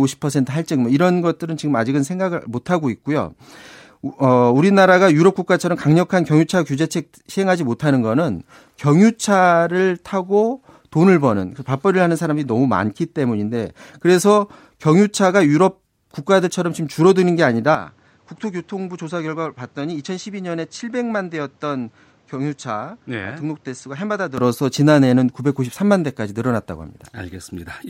50% 할증 뭐 이런 것들은 지금 아직은 생각을 못 하고 있고요. 어, 우리나라가 유럽 국가처럼 강력한 경유차 규제책 시행하지 못하는 거는 경유차를 타고 돈을 버는 그 밥벌이를 하는 사람이 너무 많기 때문인데 그래서 경유차가 유럽 국가들처럼 지금 줄어드는 게 아니라 국토교통부 조사 결과를 봤더니 2012년에 700만 대였던 경유차 네. 아, 등록 대수가 해마다 늘어서 지난해에는 993만 대까지 늘어났다고 합니다. 알겠습니다.